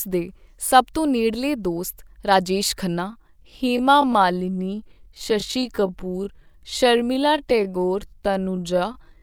ਦੇ ਸਭ ਤੋਂ ਨੇੜਲੇ ਦੋਸਤ ਰਾਜੇਸ਼ ਖੰਨਾ, ਹੇਮਾ ਮਾਲਿਨੀ, ਸ਼ਸ਼ੀ ਕਪੂਰ, ਸ਼ਰਮੀਲਾ ਟੈਗੋਰ, ਤਨੁਜਾ,